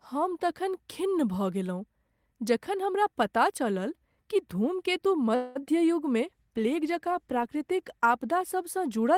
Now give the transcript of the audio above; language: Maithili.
हम तखन खिन्न भऽ गेलहुँ जखन हमरा पता चलल कि धूमकेतु मध्य युगमे प्लेग जकाँ प्राकृतिक आपदासभसँ जुड़ल